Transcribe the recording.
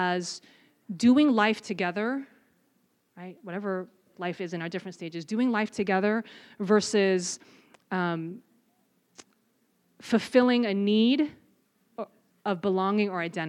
as doing life together, right? Whatever life is in our different stages, doing life together versus um, fulfilling a need of belonging or identity.